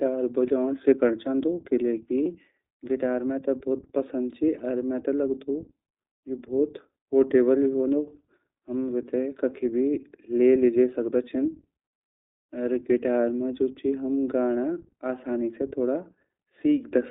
गिटार बेजोंड़ सीखंड चांदु किलेकी गिटार मैते भोत पसंद ची अर मैते लगदु यु भोत पोर्टेबल भी वोंदु अर हम वेते कखि भी ले लीजै सकदा छिन अर गिटार मा हम गाना थोड़ा आसानी से